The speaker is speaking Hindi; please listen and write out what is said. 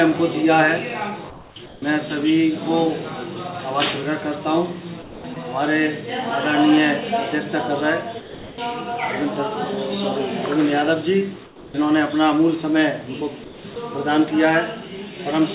हमको दिया है मैं सभी को आवाज़ प्रकट करता हूँ हमारे आदरणीय अध्यक्षता कर रहे सॉरी अरविंद यादव जी जिन्होंने अपना अमूल समय उनको प्रदान किया है परम